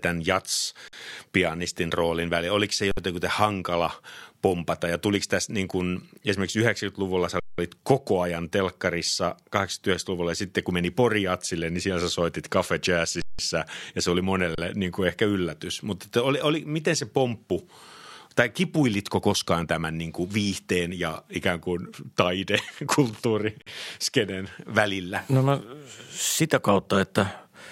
tämän jats pianistin roolin väliin? Oliko se jotenkin hankala pompata ja tuliko tässä niin kuin, esimerkiksi 90-luvulla sä olit koko ajan telkkarissa, 80-luvulla ja sitten kun meni Poriatsille, niin siellä sä soitit Cafe Jazzissa ja se oli monelle niin kuin ehkä yllätys. Mutta oli, oli, miten se pomppu tai kipuilitko koskaan tämän niin kuin viihteen ja ikään kuin taidekulttuuriskenen välillä? No mä sitä kautta, että –